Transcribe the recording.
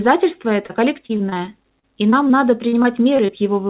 Обязательство это коллективное, и нам надо принимать меры к его